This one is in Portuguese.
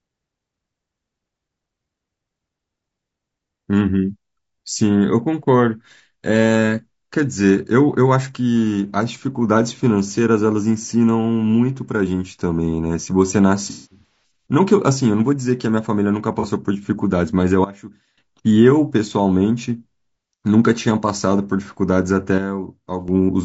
uhum. Sim, eu concordo. É, quer dizer, eu, eu acho que as dificuldades financeiras, elas ensinam muito pra gente também, né? Se você nasce... Não que eu, assim, eu não vou dizer que a minha família nunca passou por dificuldades, mas eu acho que eu, pessoalmente, nunca tinha passado por dificuldades até o- algum, os